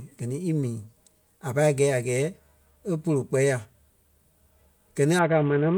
gɛ ní í mii. A pâi gɛi a gɛɛ e pulu kpɛ̂ ya. Gɛ ni a kaa a manaa